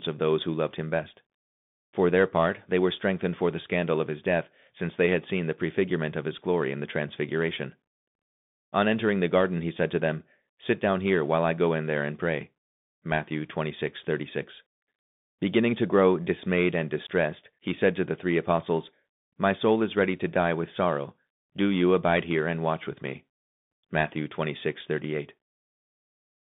of those who loved him best. For their part, they were strengthened for the scandal of his death, since they had seen the prefigurement of his glory in the Transfiguration. On entering the garden, he said to them, Sit down here while I go in there and pray. Matthew 26, 36. Beginning to grow dismayed and distressed, he said to the three apostles, My soul is ready to die with sorrow. Do you abide here and watch with me. Matthew 26, 38.